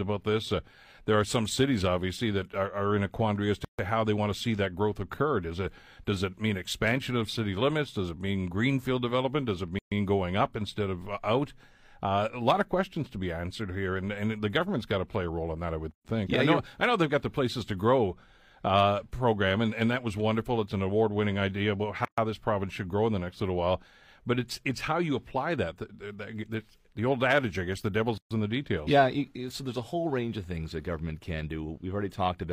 about this. Uh, there are some cities, obviously, that are, are, in a quandary as to how they want to see that growth occur. Does it, does it mean expansion of city limits? Does it mean greenfield development? Does it mean going up instead of uh, out? Uh, a lot of questions to be answered here, and, and the government's got to play a role in that, I would think. Yeah, I know, I know they've got the places to grow uh, program, and, and that was wonderful. It's an award winning idea about how this province should grow in the next little while. But it's it's how you apply that. The, the, the, the old adage, I guess, the devil's in the details. Yeah, so there's a whole range of things that government can do. We've already talked